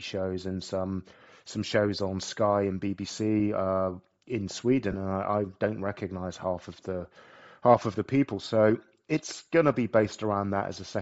shows and some, some shows on Sky and BBC uh, in Sweden. And I, I don't recognize half of the, half of the people. So it's going to be based around that as a